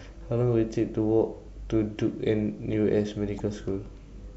How Long Will IT Take to Walk to Duke N U S Medical School